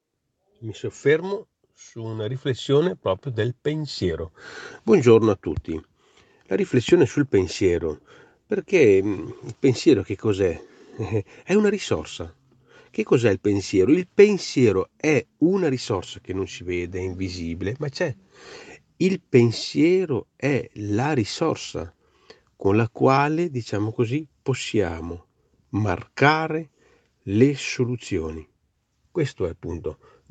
mi soffermo su una riflessione proprio del pensiero. Buongiorno a tutti. La riflessione sul pensiero, perché mm, il pensiero che cos'è? è una risorsa. Che cos'è il pensiero? Il pensiero è una risorsa che non si vede, è invisibile, ma c'è. Il pensiero è la risorsa con la quale, diciamo così, possiamo marcare le soluzioni. Questo è il punto